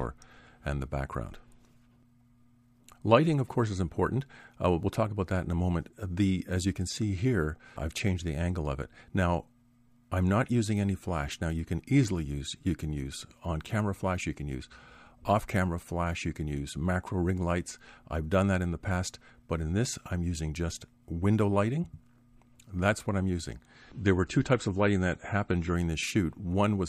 and the background. Lighting, of course, is important. Uh, we'll talk about that in a moment. The As you can see here, I've changed the angle of it. Now, I'm not using any flash. Now you can easily use, you can use on camera flash, you can use off camera flash, you can use macro ring lights. I've done that in the past, but in this I'm using just window lighting. That's what I'm using. There were two types of lighting that happened during this shoot. One was